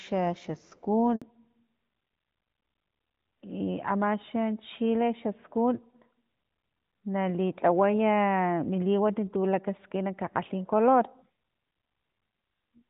tuxaskun iamaxan chile xaskun, nali tlawaya mi liway tun lakaskina kakgalhin color